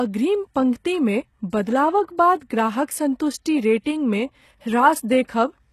अग्रिम पंक्तिमे बदलावक बाद ग्राहक संतुष्टि रेटिंगमे ह्रास देखब